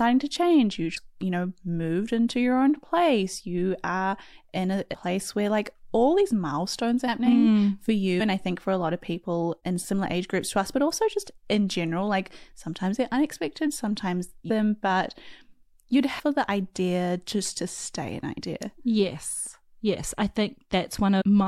starting to change. You just, you know, moved into your own place. You are in a, a place where like all these milestones are happening mm. for you and I think for a lot of people in similar age groups to us, but also just in general, like sometimes they're unexpected, sometimes you them, but you'd hate for the idea just to stay an idea. Yes. Yes. I think that's one